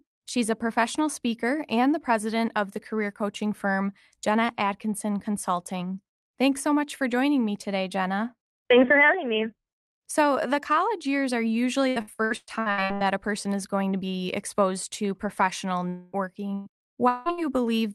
She's a professional speaker and the president of the career coaching firm Jenna Atkinson Consulting. Thanks so much for joining me today, Jenna. Thanks for having me. So, the college years are usually the first time that a person is going to be exposed to professional networking. Why do you believe